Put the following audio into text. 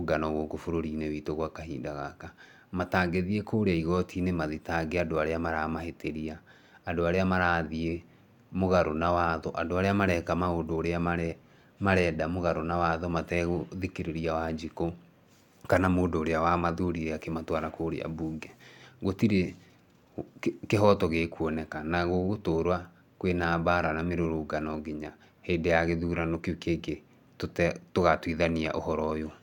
gũkũ bũrũri-inĩ gwa kahinda gaka, matangĩthiĩ kũrĩa igoti-inĩ mathitange andũ arĩa maramahĩtĩria, andũ arĩa marathiĩ mũgarũ na watho, andũ arĩa mareka maũndũ ũrĩa marenda mũgarũ na watho mategũthikĩrĩria Wanjikũ, kana mũndũ ũrĩa wamathurire akĩmatwara kũrĩa mbunge, gũtirĩ kĩhoto gĩkuoneka. Na gũgũtũra kwĩna mbara na mĩrũrũngano nginya hĩndĩ ĩyo ya gĩthurano kĩu kĩngĩ tũgatuithania ũhoro ũyũ.